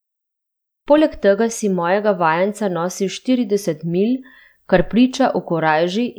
Poleg tega si mojega vajenca nosil štirideset milj, kar priča o korajži